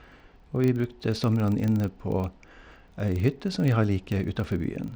Og vi brukte somrene inne på ei hytte som vi har like utafor byen.